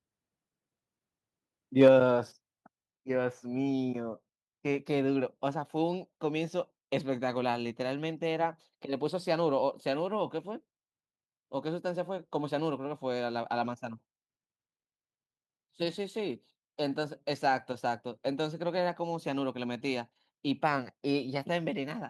Dios, Dios mío, qué, qué duro. O sea, fue un comienzo espectacular. Literalmente era que le puso cianuro, o, cianuro, ¿o qué fue? ¿O qué sustancia fue? Como cianuro, creo que fue a la, a la manzana. Sí, sí, sí. Entonces, exacto, exacto. Entonces creo que era como un cianuro que le metía. Y pan, y ya está envenenada.